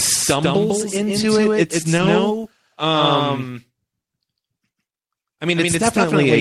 stumbles into it. It's no, um, I mean, it's definitely